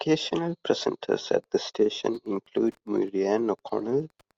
occasional presenters at the station include Muireann O'Cononell,